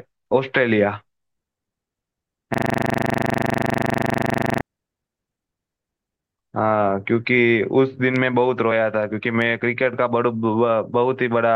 Australia हाँ क्योंकि उस दिन मैं बहुत रोया था क्योंकि मैं क्रिकेट का बड़ू ब- बहुत ही बड़ा